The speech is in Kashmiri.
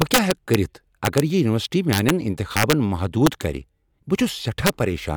کیٛاہ ہیکہٕ کٔرتھ اگر یہ یونیورسٹی میانین انتخابن محدودٕ کر بہٕ چھُس سیٹھاہ پریشان۔